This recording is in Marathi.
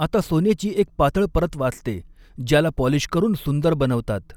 आता सोनेची एक पातळ परत वाचते ज्याला पाॉलिश करून सुंदर बनवतात.